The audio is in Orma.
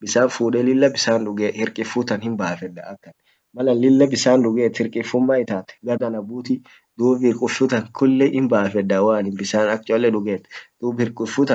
bisan fude lilla bisan duge hirkifu tan himbaffedda mal an lilla bisan dugget hirkiffun maitat gad ana butii dub hirkiffu tan kulli himbaffeda waan bisan ak cchole dug dub hirkifu tan